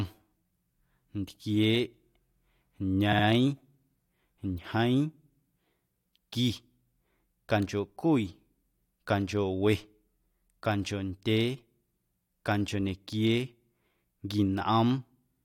ntquieeꞌ, ñeeⁿ, ñjeeⁿ, qui, canchoꞌcwii, canchoꞌwe, canchoꞌndyee, canchoꞌ ñequiee, nquinꞌoom,